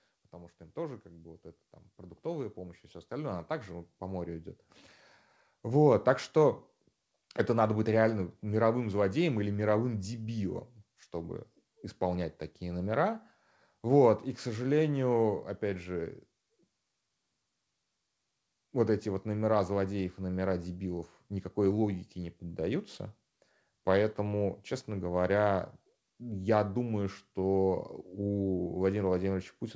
потому что им тоже как бы вот это там продуктовая помощь и все остальное, она также ну, по морю идет. Вот, так что это надо быть реально мировым злодеем или мировым дебилом, чтобы исполнять такие номера. Вот, и, к сожалению, опять же, вот эти вот номера злодеев и номера дебилов никакой логике не поддаются. Поэтому, честно говоря, я думаю, что у Владимира Владимировича Путина